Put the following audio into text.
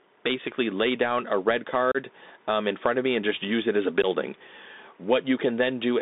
basically lay down a red card um, in front of me and just use it as a building. What you can then do